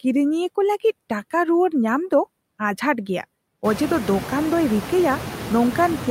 ᱠᱤᱨᱤᱧᱤᱭᱟᱹ ᱠᱚ ᱞᱟᱹᱜᱤᱫ ᱴᱟᱠᱟ ᱨᱩᱣᱟᱹᱲ ᱧᱟᱢ ᱫᱚ ᱟᱡᱷᱟᱴ ᱜᱮᱭᱟ ᱚᱡᱮᱫᱚ ᱫᱳᱠᱟᱱ ᱫᱚᱭ ᱨᱤᱠᱟᱹᱭᱟ ᱱᱚᱝᱠᱟᱱ